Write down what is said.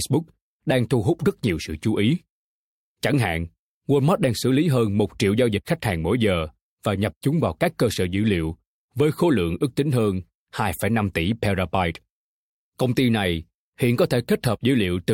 Facebook, đang thu hút rất nhiều sự chú ý. Chẳng hạn, Walmart đang xử lý hơn một triệu giao dịch khách hàng mỗi giờ và nhập chúng vào các cơ sở dữ liệu với khối lượng ước tính hơn 2,5 tỷ petabyte. Công ty này hiện có thể kết hợp dữ liệu từ